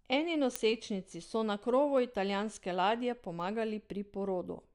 Eni nosečnici so na krovu italijanske ladje pomagali pri porodu.